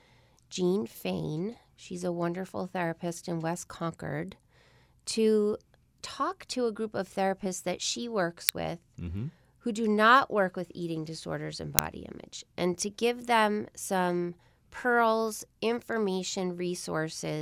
Jean Fain, she's a wonderful therapist in West Concord, to talk to a group of therapists that she works with. Mm-hmm. Who do not work with eating disorders and body image, and to give them some pearls, information, resources